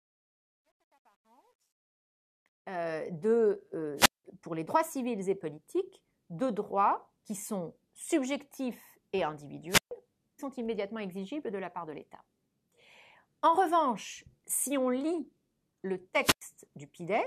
a, il y a cette apparence euh, euh, pour les droits civils et politiques de droits qui sont subjectifs et individuels sont immédiatement exigibles de la part de l'État. En revanche, si on lit le texte du PIDES,